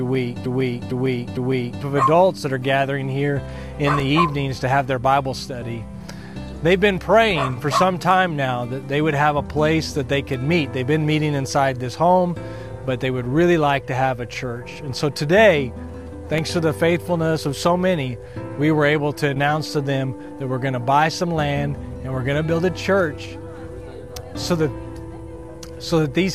of adults that are gathering here in the evenings to have their Bible study. They've been praying for some time now that they would have a place that they could meet. They've been meeting inside this home, but they would really like to have a church. And so today, thanks to the faithfulness of so many, we were able to announce to them that we're going to buy some land and we're going to build a church so that so that these